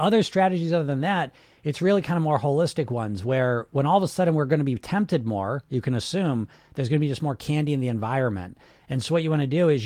Other strategies, other than that, it's really kind of more holistic ones where when all of a sudden we're going to be tempted more, you can assume there's going to be just more candy in the environment. And so what you want to do is